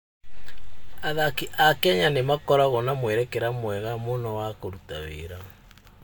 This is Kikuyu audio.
Athaki a Kenya nĩ makoragwo na mwerekera mwega mũno wa kũruta wĩra.